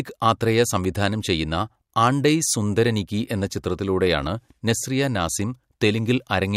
ആത്രേയ സംവിധാനം ചെയ്യുന്ന 'ആണ്ടെ സുന്ദരനികി' എന്ന ചിത്രത്തിലൂടെയാണ് നസ്രിയ നാസിം തെലുങ്കിൽ